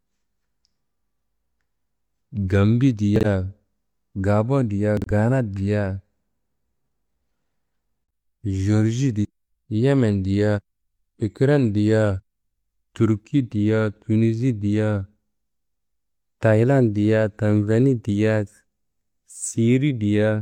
Gambi diyea, Gabon diyea, Gaana diyea, Jeworji diyea, Yemen diyea, Ikren diyea, Turki diyea, Tunisi diyea, Tayilan diyea, Tanzani diyea, Siyiri diyea,